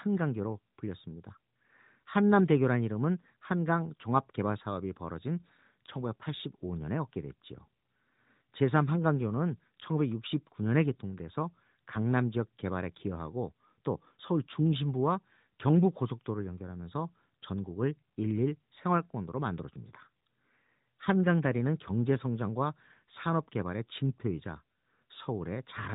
한강교로 불렸습니다. 한남대교란 이름은 한강 종합개발 사업이 벌어진 1985년에 얻게 됐지요. 제3 한강교는 1969년에 개통돼서 강남 지역 개발에 기여하고 또 서울 중심부와 경부 고속도로를 연결하면서 전국을 일일 생활권으로 만들어줍니다. 한강 다리는 경제 성장과 산업 개발의 징표이자 서울의